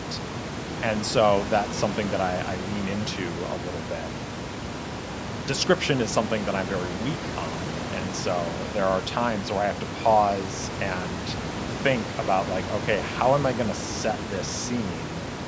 and so that's something that I, I lean into a little bit. Description is something that I'm very weak on, and so there are times where I have to pause and think about like, okay, how am I going to set this scene